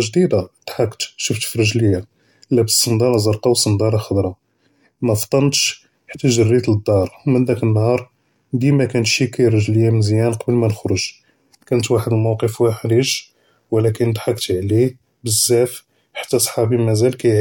חדשה דחקת שפט פי רגליה לבס צנדאלה זרקה ו צנדאלה חדרה מפטןש חתה גרית ל דאר מן דאק נהאר דימה כנשיקי רגליה מיזיאן קבל מנחרג היתה ואחד מפקוע מחארג ו לקין דחקת עליו בזאף חתה חברי מזאל